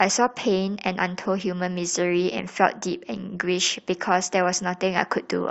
I saw pain and untold human misery and felt deep anguish because there was nothing I could do